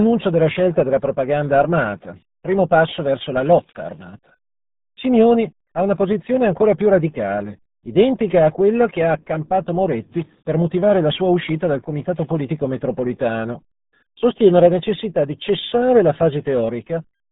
l'annuncio della scelta della propaganda armata, primo passo verso la lotta armata. Simeoni ha una posizione ancora più radicale, identica a quella che ha accampato Moretti per motivare la sua uscita dal Comitato Politico Metropolitano, sostiene la necessità di cessare la fase teorica